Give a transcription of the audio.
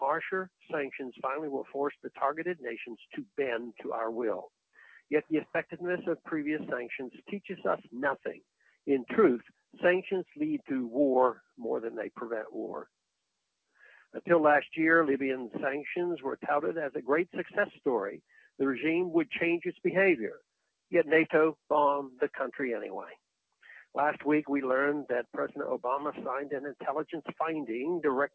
harsher sanctions finally will force the targeted nations to bend to our will. Yet the effectiveness of previous sanctions teaches us nothing. In truth, sanctions lead to war more than they prevent war. Until last year, Libyan sanctions were touted as a great success story. The regime would change its behavior, yet NATO bombed the country anyway. Last week, we learned that President Obama signed an intelligence finding directing